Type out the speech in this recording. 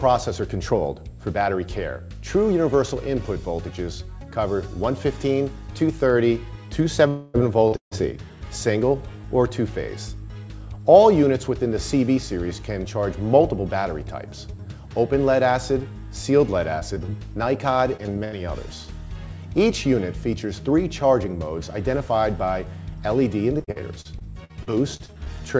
microprocessor controlled for battery care. True universal input voltages cover 115, 230, 277 volt AC, single or two phase. All units within the CB series can charge multiple battery types, open lead acid, sealed lead acid, NICAD, and many others. Each unit features three charging modes identified by LED indicators, boost,